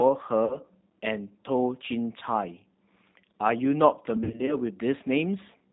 Bohe and Toh Chin Chye are you not familiar with these names